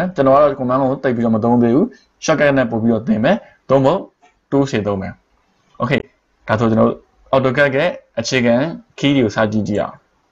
ယ်ကျွန်တော်ကတော့ command ကိုတိတ်ပြီးတော့မသုံးသေးဘူး shortcut နဲ့ပို့ပြီးတော့သင်မယ်သုံးဖို့ tools တွေသုံးမယ် okay ဒါဆိုကျွန်တော် AutoCAD ရဲ့အခြေခံ key တွေကိုစာကြည့်ကြည့်အောင်